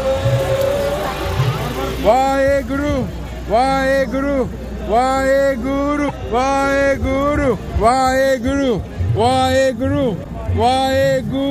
Why Guru, why Guru, why Guru, why Guru, why Guru, why Guru. Guru,